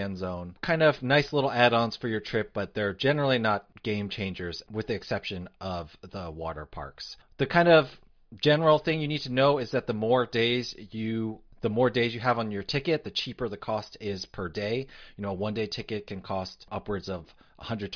zone. Kind of nice little add ons for your trip, but they're generally not game changers with the exception of the water parks. The kind of general thing you need to know is that the more days you the more days you have on your ticket, the cheaper the cost is per day. You know, a one day ticket can cost upwards of